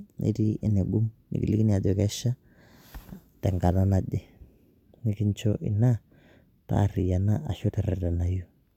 itii enegum nikilikini aajoki kesha tenata naje nikincho ina teretenayu.